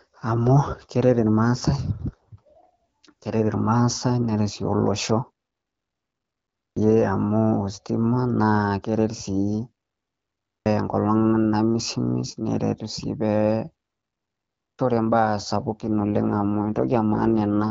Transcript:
amu keret irmaasae neret olosho neeku engolong namisimis naa keasishoreki neeku maibunga